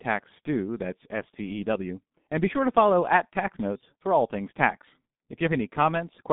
TaxStew, that's S T E W, and be sure to follow at Tax Notes for all things tax. If you have any comments,